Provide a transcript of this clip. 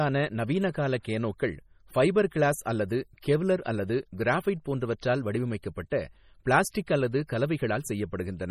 நவீனகால கேனோக்கள் fibre glass அல்லது Kevlar அல்லது கிராபைட் போன்றவற்றால் வடிவமைக்கப்பட்ட பிளாஸ்டிக் அல்லது கலவைகளால் செய்யப்படுகின்றன.